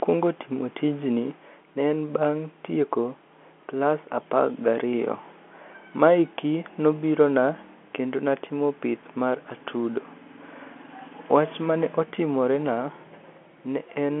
akwongo timo tijni, ne en bang' tieko klas apar gariyo. Maeki nobirona kendo natimo pith mar atudo. Wach mane otimorena,